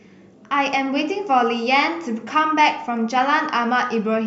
I am waiting for Liane to come back from Jalan Ahmad Ibrahim